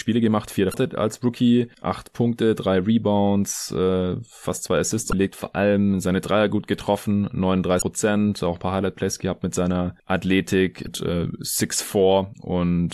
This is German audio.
Spiele gemacht, vier gestartet als Rookie, acht Punkte, drei Rebounds, äh, fast zwei Assists aufgelegt, vor allem seine Dreier gut getroffen, 39 Prozent, auch ein paar Highlight-Plays gehabt mit seiner Athletik, mit äh, 6'4 und